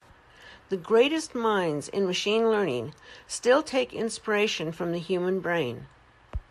The greatest minds in machine learning still take inspiration from the human brain.